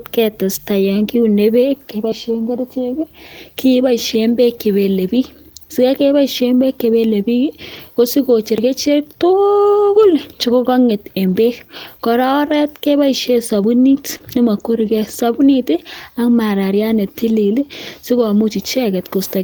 ketesta yon kiune beek keboishen kerichek ii, keboishen beek che belebik. Sikai keboishen beek che belebiik ii, ko sikocher kerichek tugul che kong'et en beek. Kora oret age keboishen sobunit nemokweruge, sobunit ii ak marariat ne tilil si komuch icheget kosto